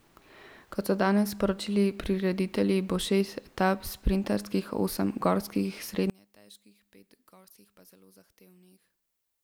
Kot so danes sporočili prireditelji, bo šest etap sprinterskih, osem gorskih srednje težkih, pet gorskih pa zelo zahtevnih.